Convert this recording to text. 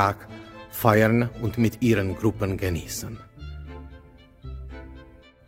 feiern und mit Ihren Gruppen genießen.